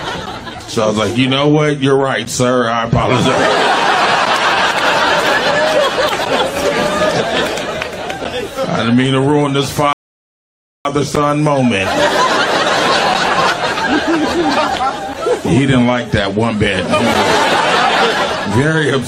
so I was like, you know what? You're right, sir. I apologize. I didn't mean to ruin this father son moment. he didn't like that one bit. Very